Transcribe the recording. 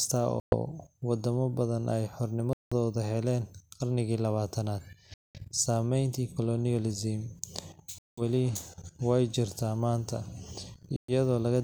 kasto oo wadamo badan aay xornimadooda heleen qarnigii labaatanaad, sameynti colonialism waay jirta weli maanta ayado laga